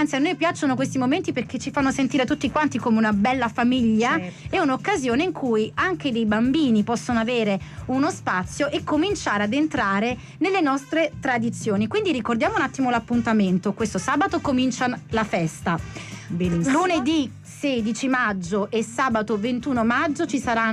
anzi a noi piacciono questi momenti perché ci fanno sentire tutti quanti come una bella famiglia certo. è un'occasione in cui anche dei bambini possono avere uno spazio e cominciare ad entrare nelle nostre tradizioni. Quindi ricordiamo un attimo l'appuntamento, questo sabato comincia la festa. Benissimo. Lunedì 16 maggio e sabato 21 maggio ci saranno